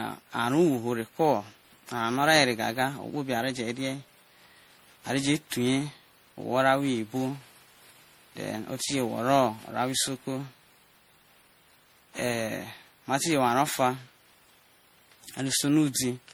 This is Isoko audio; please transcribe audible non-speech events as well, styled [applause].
arao uwo re ko ara no ore were gaga ohwo kpobi re je rie are thu ye owo oro awho iyibi than oti je wo oro̱ ahwo isoko [hesitation] e̱ mati je wo arao ofa no arese no udi